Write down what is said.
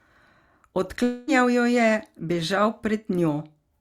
Odklanjal jo je, bežal pred njo.